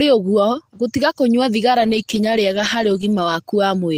ũguo, gũtiga kũnyua thigara nĩ ikinya rĩega harĩ ũgima waku wa mwĩrĩ.